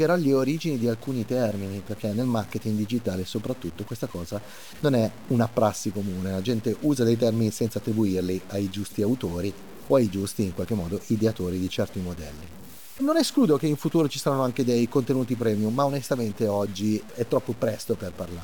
le origini di alcuni termini, perché nel marketing digitale soprattutto questa cosa non è una prassi comune, la gente usa dei termini senza attribuirli ai giusti autori o ai giusti in qualche modo ideatori di certi modelli. Non escludo che in futuro ci saranno anche dei contenuti premium, ma onestamente oggi è troppo presto per parlarne.